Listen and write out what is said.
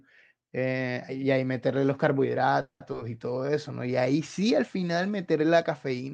eh, y ahí meterle los carbohidratos y todo eso, ¿no? Y ahí sí al final meterle la cafeína